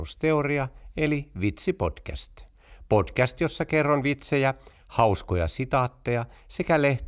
Huojennusteoria eli Vitsi-podcast. Podcast, jossa kerron vitsejä, hauskoja sitaatteja sekä